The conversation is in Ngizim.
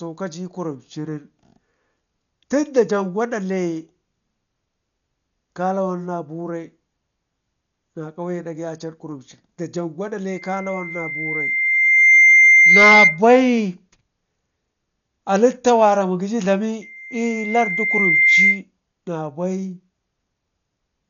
kaji kurumcin nen, tunda da janga dolle kalawan na burai na əauye dakai a cad kurumci da jangadolle kalawan na burai halifta mara mugəyi allamu l'lardu kurumci nabei